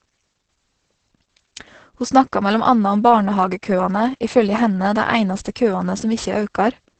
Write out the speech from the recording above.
Ho snakka mellom anna om barnehagekøane, i følgje henne dei einaste køane som ikkje aukar.